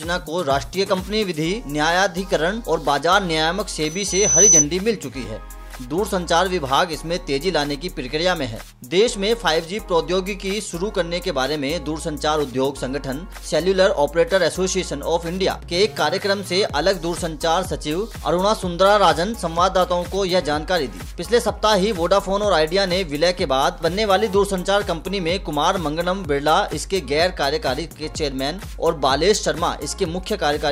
योजना को राष्ट्रीय कंपनी विधि न्यायाधिकरण और बाजार नियामक सेबी से हरी झंडी मिल चुकी है दूरसंचार विभाग इसमें तेजी लाने की प्रक्रिया में है देश में 5G प्रौद्योगिकी शुरू करने के बारे में दूरसंचार उद्योग संगठन cellular operator association of India के एक कार्यक्रम से अलग दूरसंचार सचिव अरुणा सुंदरा राजन संवाददाताओं को यह जानकारी दी पिछले सप्ताह ही वोडाफोन और आइडिया ने विलय के बाद बनने वाली दूरसंचार कंपनी में कुमार मंगनम बिरला इसके गैर कार्यकारी के चेयरमैन और बालेश शर्मा इसके मुख्य कार्यकारी